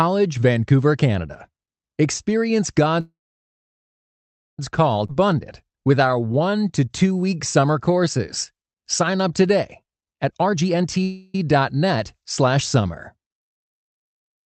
College, Vancouver, Canada. Experience God's call abundant with our one to two week summer courses. Sign up today at rgnt.net/slash summer.